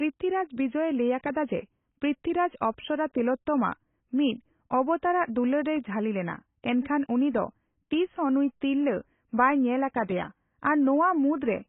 ᱯᱨᱤᱛᱷᱤᱨᱟᱡ ᱵᱤᱡᱚᱭ ᱮ ᱞᱟᱹᱭ ᱟᱠᱟᱫᱟ ᱡᱮ ᱯᱨᱤᱛᱷᱤᱨᱟᱡ ᱚᱯᱥᱚᱨᱟ ᱛᱤᱞᱳᱛᱛᱢᱟ ᱢᱤᱫ ᱚᱵᱛᱟᱨᱟᱜ ᱫᱩᱞᱟᱹᱲ ᱨᱮᱭ ᱡᱷᱟᱞᱤ ᱞᱮᱱᱟ, ᱮᱱᱠᱷᱟᱱ ᱩᱱᱤ ᱫᱚ ᱛᱤᱥ ᱦᱚ ᱱᱩᱭ ᱛᱤᱨᱞᱟᱹ ᱵᱟᱭ ᱧᱮᱞ ᱟᱠᱟᱫᱮᱭᱟ ᱟᱨ ᱱᱚᱧᱟ ᱢᱩᱫᱨᱮ